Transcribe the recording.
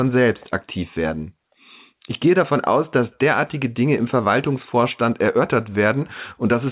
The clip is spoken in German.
von selbst aktiv werden. Ich gehe davon aus, dass derartige Dinge im Verwaltungsvorstand erörtert werden und dass es